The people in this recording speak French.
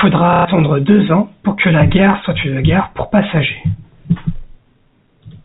faudra attendre deux ans pour que la gare soit une gare pour passagers.